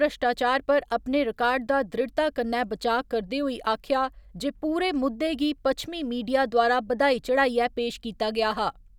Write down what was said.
भ्रश्टाचार पर अपने रिकार्ड दा दृढ़ता कन्नै बचाऽ करदे होई आखेआ जे पूरे मुद्दे गी पच्छमी मीडिया द्वारा बधाई चढ़ाइयै पेश कीता गेआ हा।